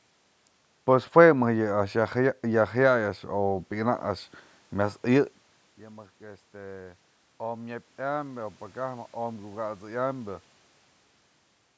Pues jue më yë a'ax yë jaya'ay o pikanak a'ax myas äyë'ëp yë mëjk este; o'omy nepyambë o paka'aj o'my kuka'at'sëyambë.